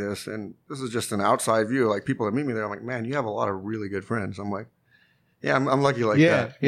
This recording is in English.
this, and this is just an outside view. Like people that meet me there, I'm like, man, you have a lot of really good friends. I'm like. Yeah, I'm, I'm lucky like yeah, that.